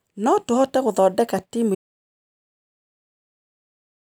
No tũhote gũthondeka timu